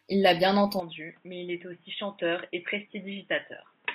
il l'a bien entendu mais il est aussi chanteur et prestidigitateur.